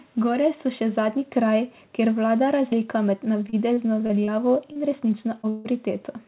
Gore so še zadnji kraj, kjer vlada razlika med navidezno veljavo in resnično avtoriteto.